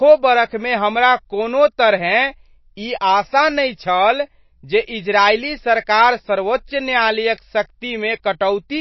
बरखमे हमरा कोनो तरहेँ ई आशा नहि छल जे इजरायली सरकार सर्वोच्च न्यायालयक शक्तिमे कटौती